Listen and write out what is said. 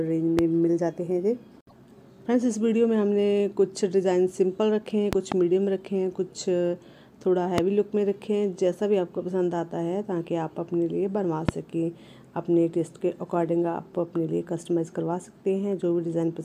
range में मिल जाते हैं ये फ्रेंड्स इस वीडियो में हमने कुछ डिज़ाइन सिंपल रखे हैं कुछ मीडियम रखे हैं कुछ थोड़ा हैवी लुक में रखे हैं जैसा भी आपको पसंद आता है ताकि आप अपने लिए बनवा सकें अपने टेस्ट के अकॉर्डिंग आप अपने लिए कस्टमाइज़ करवा सकते हैं जो भी डिज़ाइन